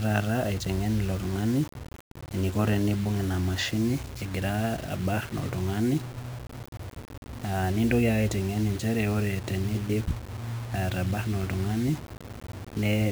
taat aiteng'en ilo tung'ani eniko teneibung' ina mashini egira alo abarn oltung'ani. Nintoki ake aiteng'en inchere ore teneidip atabarna oltung'ani